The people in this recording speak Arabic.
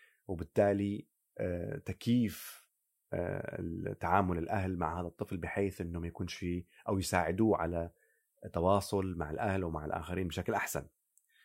وبالتالي آه، تكييف آه، تعامل الاهل مع هذا الطفل بحيث انه ما يكونش في او يساعدوه على تواصل مع الاهل ومع الاخرين بشكل احسن